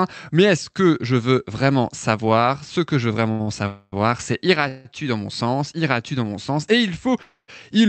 mais est-ce que je veux vraiment savoir Ce que je veux vraiment savoir, c'est iras-tu dans mon sens Iras-tu dans mon sens Et il faut, il